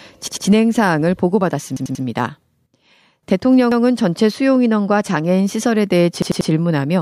진행 사항을 보고받았습니다. 대통령은 전체 수용 인원과 장애인 시설에 대해 질문하며